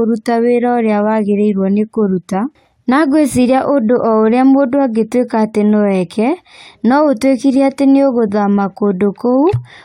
kũruta wĩra ũrĩa wagĩrĩirwo nĩ kũruta. Na ngwĩciria ũndũ o ũrĩa mũndũ angĩtuĩka atĩ no eke no ũtuĩkire atĩ nĩ ũgũthama kũu